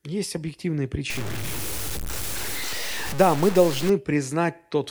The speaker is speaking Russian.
Есть объективные причины. Да, мы должны признать тот